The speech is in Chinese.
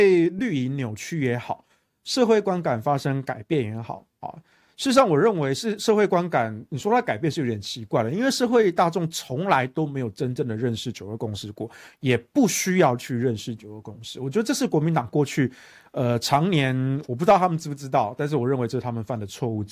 被绿营扭曲也好，社会观感发生改变也好。啊，事实上，我认为是社会观感。你说它改变是有点奇怪了，因为社会大众从来都没有真正的认识九二共识过，也不需要去认识九二共识。我觉得这是国民党过去，呃，常年我不知道他们知不知道，但是我认为这是他们犯的错误